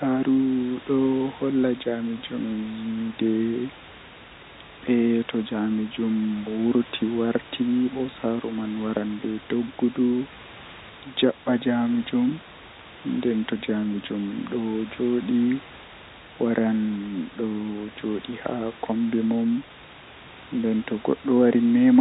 mo min on waine kaza mi nani kubaru dow o bangi nden mi wallimo seyo massin miɗon